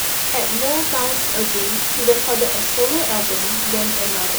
at Motown's urging he recorded a solo album then another